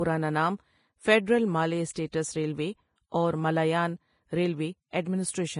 پرانا نام federal Malay states railway اور مالایان ریلوے ایڈمنسٹریشن